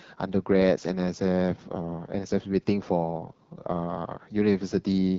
undergrads N_S_F uh N_S_F waiting for uh university